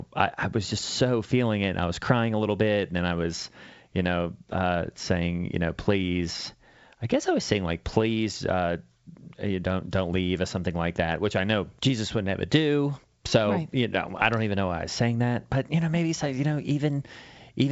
I, I was just so feeling it. And I was crying a little bit. And then I was, you know, uh, saying, you know, please. I guess I was saying like, please, you uh, eh, don't don't leave or something like that, which I know Jesus would never do. So right. you know, I don't even know why I was saying that, but you know, maybe it's like you know, even even